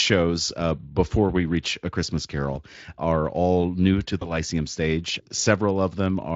shows uh, before we reach A Christmas Carol are all new to the Lyceum stage. Several of them